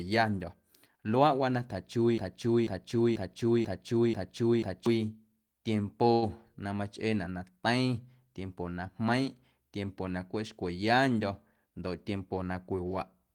xcweyandyo̱ luaaꞌwaa na tjachuiiꞌ cwii tiempo na machꞌeenaꞌ na teiⁿ, tiempo na jmeiⁿꞌ, tiempo na cweꞌ xcweyandyo̱ ndoꞌ tiempo na cwiwaꞌ.